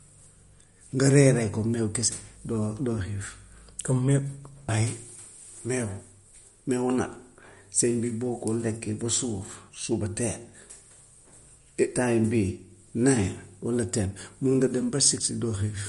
nga reeree ko meew kese doo doo xiif. comme mee- ay meew meewu nag sëñ bi boo ko lekkee ba suur subateel et time bii nine walla ten mun nga dem ba six doo xiif